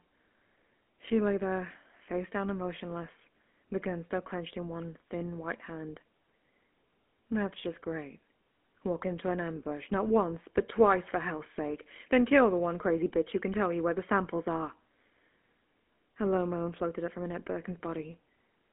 She lay there, face down and motionless, the gun still clenched in one thin white hand. That's just great. Walk into an ambush, not once, but twice for hell's sake, then kill the one crazy bitch who can tell you where the samples are. A low moan floated up from Annette Birkin's body.